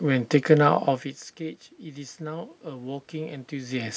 when taken out of its cage IT is now A walking enthusiast